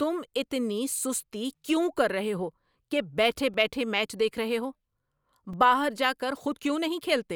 تم اتنی سستی کیوں کر رہے ہو کہ بیٹھ بیٹھے میچ دیکھ رہے ہو؟ باہر جا کر خود کیوں نہیں کھیلتے؟